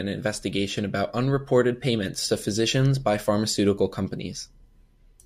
an investigation about unreported payments to physicians by pharmaceutical companies.